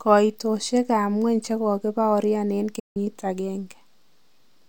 Koitosiek ab ngweny chekokibaorian en keyiit agenge.